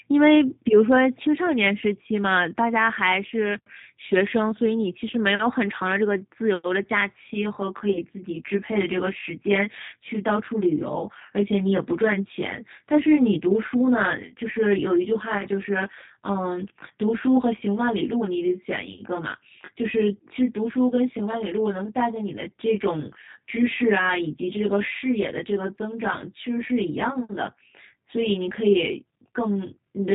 因为比如说青少年时期嘛，大家还是学生，所以你其实没有很长的这个自由的假期和可以自己支配的这个时间去到处旅游，而且你也不赚钱。但是你读书呢，就是有一句话就是，嗯，读书和行万里路，你得选一个嘛。就是其实读书跟行万里路能带给你的这种知识啊，以及这个视野的这个增长，其实是一样的，所以你可以更。你的